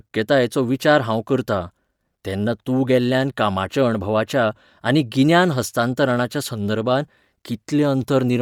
शक्यतायेचो विचार हांव करतां, तेन्ना तूं गेल्ल्यान कामाच्या अणभवाच्या आनी गिन्यान हस्तांतरणाच्या संदर्भांत कितलें अंतर